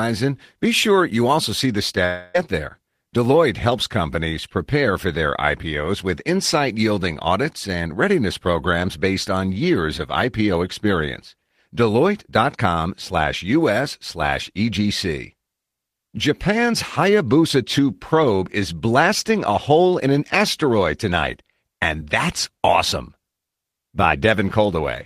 horizon, be sure you also see the steps get there. Deloitte helps companies prepare for their IPOs with insight yielding audits and readiness programs based on years of IPO experience. Deloitte.com slash US slash EGC. Japan's Hayabusa 2 probe is blasting a hole in an asteroid tonight, and that's awesome. By Devin Coldewey.